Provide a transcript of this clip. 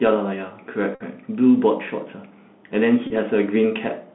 ya lah like ya correct correct blue board shorts ah and then he has a green cap